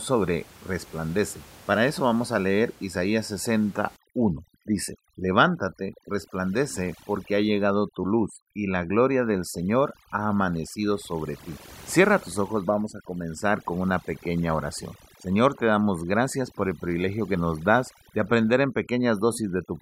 sobre Resplandece. Para eso vamos a leer Isaías 61. Dice, Levántate, resplandece, porque ha llegado tu luz, y la gloria del Señor ha amanecido sobre ti. Cierra tus ojos, vamos a comenzar con una pequeña oración. Señor, te damos gracias por el privilegio que nos das de aprender en pequeñas dosis de tu